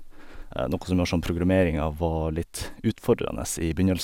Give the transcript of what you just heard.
Nokka som gjorde sånn programmeringa var litt utfordrende i begynnelsen.